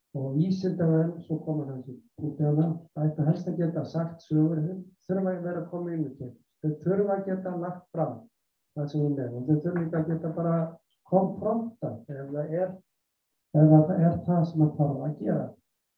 Og vísindamenn, svo koma þessi út í hana, ætti helst að geta sagt sögurinn, þurfa að vera að koma inn í þetta. Þau þurfa að geta lagt fram það sem hún er og þau þurfa ekki að geta bara konfronta ef það er, ef það, er það sem það þarf að gera.